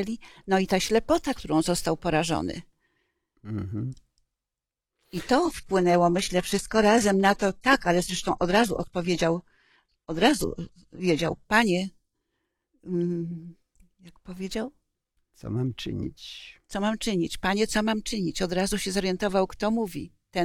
no i ta ślepota, którą został porażony. Mhm. I to wpłynęło, myślę, wszystko razem na to, tak, ale zresztą od razu odpowiedział, od razu wiedział, panie, mm, jak powiedział? Co mam czynić? Co mam czynić? Panie, co mam czynić? Od razu się zorientował, kto mówi ten,